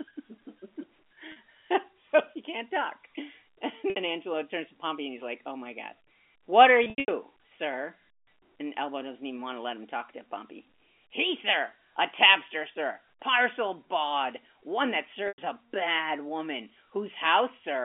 so he can't talk. And then Angelo turns to Pompey and he's like, Oh my God, what are you, sir? And Elbow doesn't even want to let him talk to Pompey. He, sir, a tapster, sir, parcel bawd, one that serves a bad woman, whose house, sir,